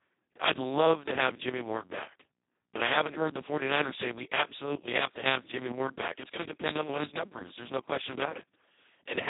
I'd love to have Jimmy Ward back. But I haven't heard the 49ers say we absolutely have to have Jimmy Ward back. It's going to depend on what his number is. There's no question about it. And